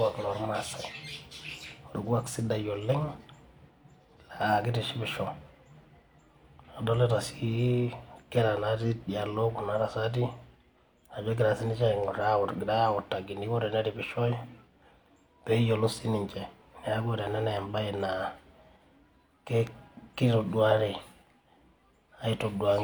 sidai lormaasai orkuak sidai oleng na kitishipisho adolita si nkera natii tidialo kuna tasati peyiolou sininye kitoduari aitodua